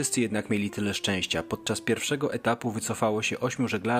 wszyscy jednak mieli tyle szczęścia. Podczas pierwszego etapu wycofało się 8 żeglarzy,